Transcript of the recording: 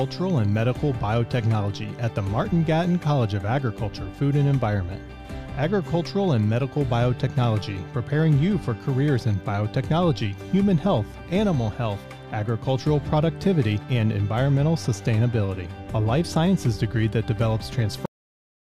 and Medical Biotechnology at the Martin Gatton College of Agriculture, Food and Environment. Agricultural and Medical Biotechnology, preparing you for careers in biotechnology, human health, animal health, agricultural productivity, and environmental sustainability. A life sciences degree that develops transferable